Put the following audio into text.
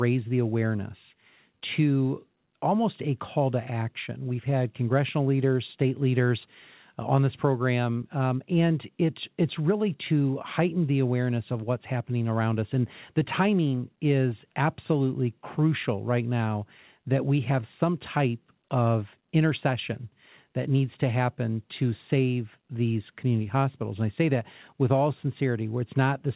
raise the awareness to almost a call to action. We've had congressional leaders, state leaders uh, on this program, um, and it, it's really to heighten the awareness of what's happening around us. And the timing is absolutely crucial right now that we have some type of intercession that needs to happen to save these community hospitals. And I say that with all sincerity, where it's not the